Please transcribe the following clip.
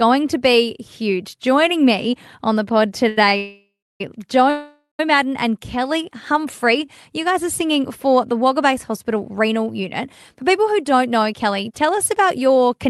going to be huge. Joining me on the pod today, Joe Madden and Kelly Humphrey. You guys are singing for the Wagga Base Hospital Renal Unit. For people who don't know, Kelly, tell us about your